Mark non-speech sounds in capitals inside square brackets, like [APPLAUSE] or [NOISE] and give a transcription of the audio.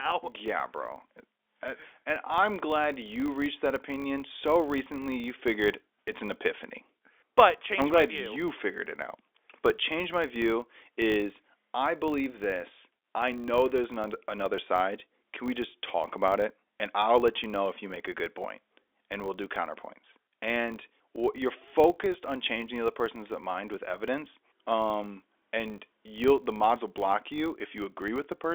now. [LAUGHS] Yeah, bro. And I'm glad you reached that opinion so recently. You figured it's an epiphany. But I'm glad you figured it out. But change my view is I believe this. I know there's an, another side. Can we just talk about it? And I'll let you know if you make a good point, and we'll do counterpoints. And you're focused on changing the other person's mind with evidence. Um, and you'll the mods will block you if you agree with the